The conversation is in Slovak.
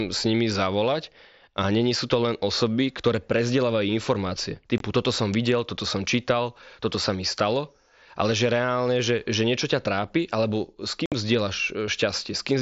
s nimi zavolať a není sú to len osoby, ktoré prezdelávajú informácie. Typu, toto som videl, toto som čítal, toto sa mi stalo ale že reálne, že, že niečo ťa trápi, alebo s kým vzdieláš e, šťastie, s kým